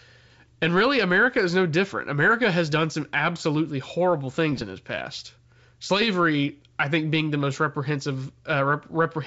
And really, America is no different. America has done some absolutely horrible things in its past. Slavery, I think, being the most reprehensible, uh, rep-